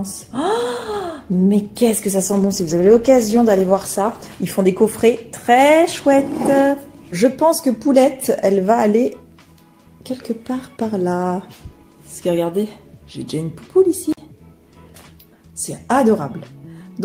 oh, mais qu'est-ce que ça sent bon si vous avez l'occasion d'aller voir ça. Ils font des coffrets très chouettes. Je pense que Poulette, elle va aller quelque part par là. Parce que regardez, j'ai déjà une poupoule ici. C'est adorable.